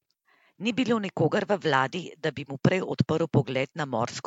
Ni bilo nikogar v vladi, da bi mu prej odprl pogled na morsko